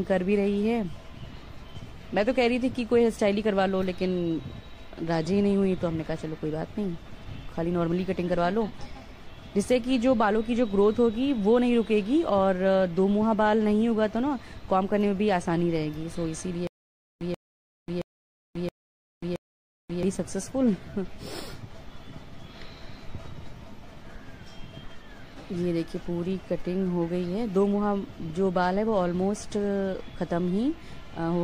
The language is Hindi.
कर भी रही है मैं तो कह रही थी कि कोई हेयर स्टाइल ही करवा लो लेकिन राजी ही नहीं हुई तो हमने कहा चलो कोई बात नहीं खाली नॉर्मली कटिंग करवा लो जिससे कि जो बालों की जो ग्रोथ होगी वो नहीं रुकेगी और दो मुहा बाल नहीं होगा तो ना काम करने में भी आसानी रहेगी सो इसीलिए फाइनली सक्सेसफुल ये देखिए पूरी कटिंग हो गई है दो मुहा जो बाल है वो ऑलमोस्ट ख़त्म ही हो